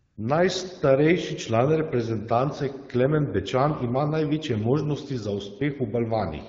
Najstarejši član reprezentance Klemen Bečan ima največje možnosti za uspeh v balvanih: